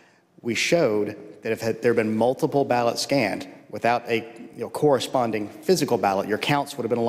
we showed that if there had been multiple ballots scanned without a you know, corresponding physical ballot, your counts would have been a